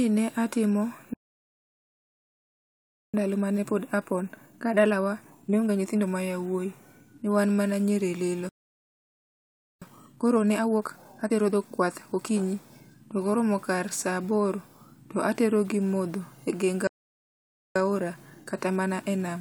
ne atimo ndalo mane pod apon ka dalawa, ne onge nyithindo ma yowuoyi. Wan mana nyiri lilo. Koro ne awuok atero dhok kwath gokinyi to koromo saa aboro, to aterogi modho e geng aora kata mana e nam